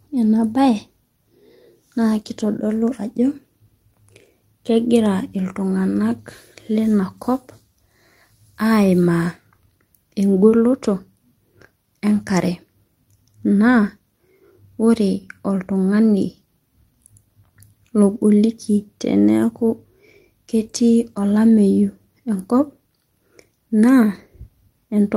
ena baye naa kitodolu ajo kegira iltung'anak lena kop aimaa eng'oloto enkare naa ore oltung'ani logoliki teneeku ketii olameyu enkop naa